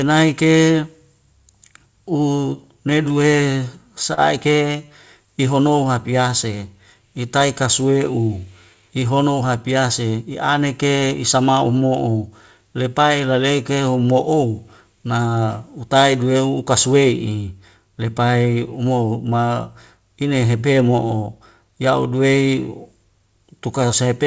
penai ke u nedu e saike meheno a pease etai ka suwe'u hihono hapiase i ane ke isa ma'u mo'o lepai laleke homo ou na utai guweu ukas we'i lepai umo ma ine hepe mo'o yau duwei tuksasai pe